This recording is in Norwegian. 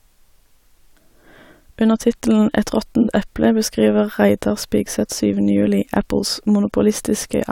Under tittelen "Et råttent eple" beskriver Reidar Spigseth 7. juli Apples monopolistiske